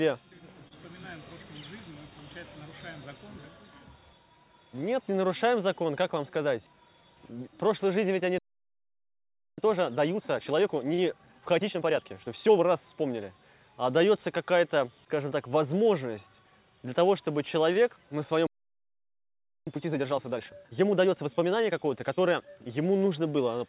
Или... Вспоминаем прошлую жизнь, мы, получается, нарушаем закон. Да? Нет, не нарушаем закон, как вам сказать? Прошлые жизни ведь они тоже даются человеку не в хаотичном порядке, что все вы раз вспомнили, а дается какая-то, скажем так, возможность для того, чтобы человек на своем пути задержался дальше. Ему дается воспоминание какое-то, которое ему нужно было